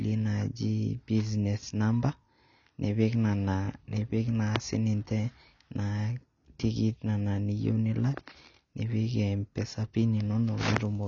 naaji business number, nipik nena nipik naa sininje tikit nena niyiu nilak, nipik naa mpesa PIN inonok piitumoki